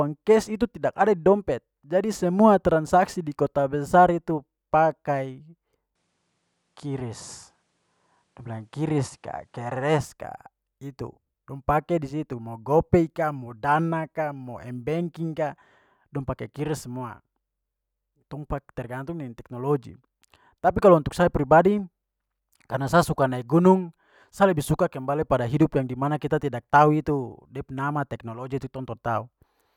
uang cash itu tidak ada di dompet. Jadi semua transaksi di kota besar itu pakai qris. Dong bilang kiris ka, keres ka, itu, dong pake di situ. Mo gopay ka, mo dana ka, mo m-banking ka, dong pake qris semua. Tong tergantung dengan teknologi. Tapi kalau untuk saya pribadi, karena sa suka naik gunung saya lebih suka kembali pada hidup yang dimana kita tidak tahu itu de pu nama teknologi itu tong tra tahu.